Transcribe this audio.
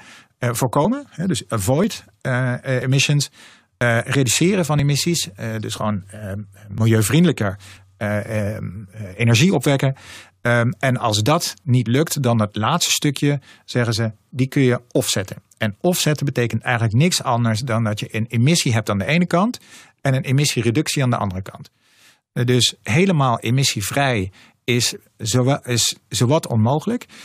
voorkomen, hè, dus avoid emissions, reduceren van emissies, dus gewoon milieuvriendelijker ehm, energie opwekken. Ehm, en als dat niet lukt, dan het laatste stukje, zeggen ze, die kun je offsetten. En offsetten betekent eigenlijk niks anders dan dat je een emissie hebt aan de ene kant en een emissiereductie aan de andere kant. Eh, dus helemaal emissievrij is, zo, is zowat onmogelijk.